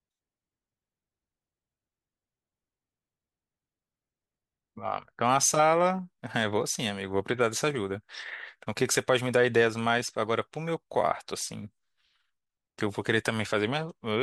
Ah, Então a sala, eu vou assim, amigo, vou precisar dessa ajuda. Então o que que você pode me dar ideias mais agora pro meu quarto, assim? Que eu vou querer também fazer a mes- a